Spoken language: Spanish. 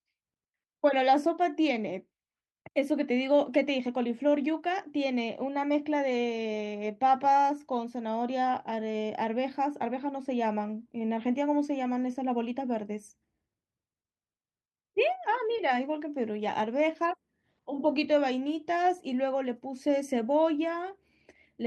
Bueno, la sopa tiene Eso que te digo, que te dije, coliflor yuca tiene una mezcla de papas con zanahoria, are- arvejas, arvejas no se llaman. En Argentina, ¿cómo se llaman esas las bolitas verdes? Ah, mira, igual que en Perú, ya, arvejas, un poquito de vainitas y luego le puse cebolla, le